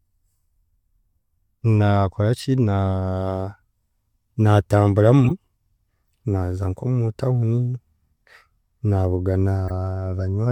naakoraki na- naatamburamu naaza nk'omu town naabugana banywani